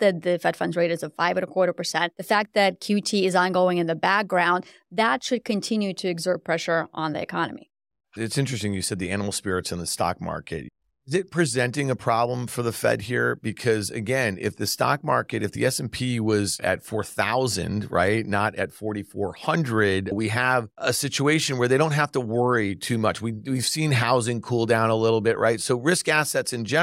that the Fed funds rate is at five and a quarter percent, the fact that QT is ongoing in the background, that should continue to exert pressure on the economy. It's interesting you said the animal spirits in the stock market. Is it presenting a problem for the Fed here? Because again, if the stock market, if the S and P was at four thousand, right, not at forty four hundred, we have a situation where they don't have to worry too much. We we've seen housing cool down a little bit, right? So risk assets in